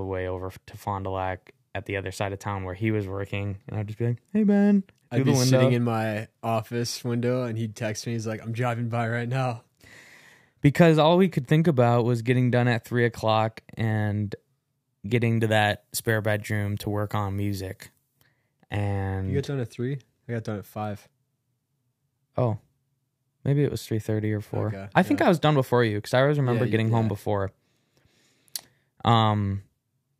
the way over to Fond du Lac at the other side of town where he was working, and I'd just be like, "Hey, Ben." I'd be sitting in my office window, and he'd text me. He's like, "I'm driving by right now," because all we could think about was getting done at three o'clock and getting to that spare bedroom to work on music. And you got done at three. I got done at five. Oh, maybe it was three thirty or four. Okay, I yeah. think I was done before you because I always remember yeah, getting yeah. home before. Um,